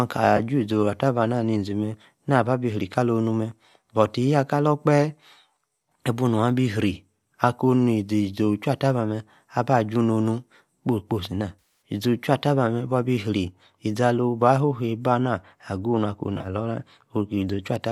alaki, asuu, Ola-allaaba nizi-mer na abiri kalonu mee, but yan ka tephe okphe ii- buo noi abi lze-Ochu-atlaban-amme abi rry, iziaw ba, yebaa-anamee, izi ocho-atlan-ba-buo bi riy izi alo, ayibar aguu mee, nu buo ka-acha-atlabaa